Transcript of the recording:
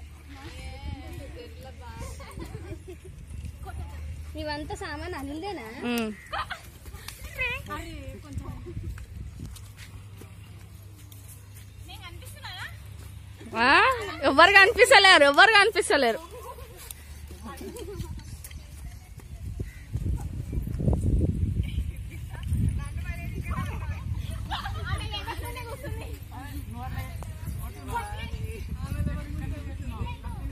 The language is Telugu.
నీవంతా సామాన్ అందేనా ఎవ్వరు కనిపిస్తలేరు ఎవ్వరు కనిపిస్తలేరు